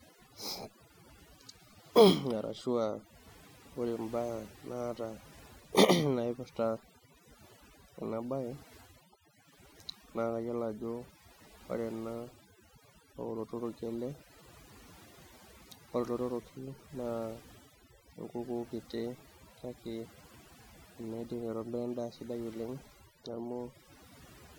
ashua mbaa naipirta ena bae ,naa kayiolo ajo ore ena naa olotoroki ele, ore olotoroki naa enkukuu kiti kake naidim aitobira enda sapuk oleng ,amu